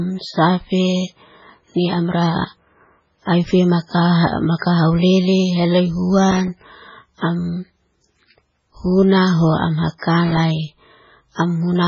am safe ni amra, aife maka ha maka hulele heloy huan. Am huna ho ham hakalay. Amunam